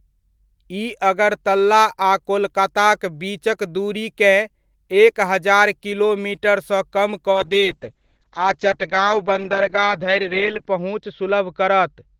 ई अगरतला आ कोलकाताक बीचक दूरीकेँ एक हजार किलोमीटर सँ कम कऽ देत आ चटगांव बन्दरगाह धरि रेल पहुँच सुलभ करत।